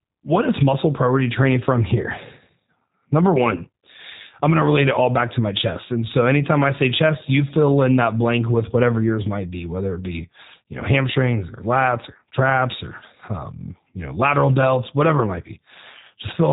what is muscle priority training from here? Number one, I'm going to relate it all back to my chest. And so anytime I say chest, you fill in that blank with whatever yours might be, whether it be, you know, hamstrings or lats or traps or, um, you know, lateral delts, whatever it might be. Just fill